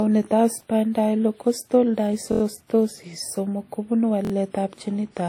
Taunetab Spondylocostal dysostosis 3 kobunu waletab ginitab